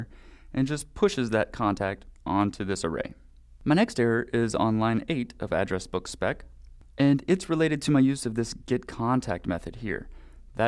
and just pushes that contact onto this array. My next error is on line 8 of address book spec, and it's related to my use of this get contact method here. That